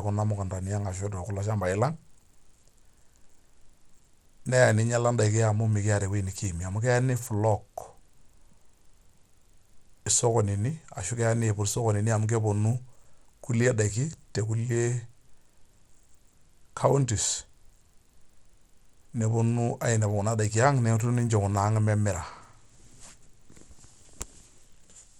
tekuna mukuntani ang ashu tekulo shambai lang, nee ninyala daiki amu mikiata ewoi nikiimie amu kee ni flock isokonini, ashu kee niput isokonini amu keponu nkulie daiki tekulie counties, neponu ainepu kuna daiki ang, netoni nche kuna ang memira.